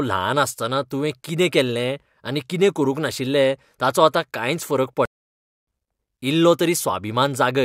ल्हान आसतना तुवें कितें केल्लें आनी कितें करूंक नाशिल्लें ताचो आतां कांयच फरक पडना, इल्लो तरी स्वाभिमान जागय!